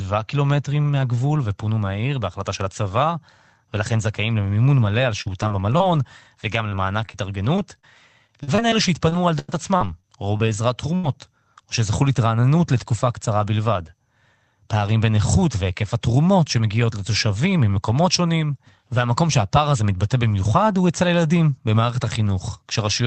7 קילומטרים מהגבול ופונו מהעיר בהחלטה של הצבא, ולכן זכאים למימון מלא על שהותם במלון וגם למענק התארגנות, לבין אלו שהתפנו על דעת עצמם, או בעזרת תרומות, או שזכו להתרעננות לתקופה קצרה בלבד. פערים בין איכות והיקף התרומות שמגיעות לתושבים ממקומות שונים, והמקום שהפער הזה מתבטא במיוחד הוא אצל הילדים, במערכת החינוך, כשרשויות